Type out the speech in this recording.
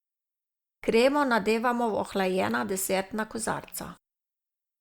Kremo nadevamo v ohlajena desertna kozarca.